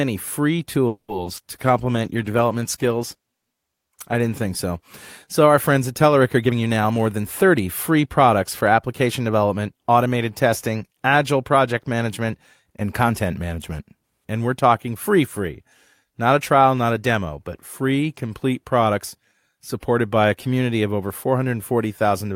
many free tools to complement your development skills? I didn't think so. So, our friends at Telerik are giving you now more than 30 free products for application development, automated testing, agile project management, and content management. And we're talking free, free. Not a trial, not a demo, but free, complete products supported by a community of over 440,000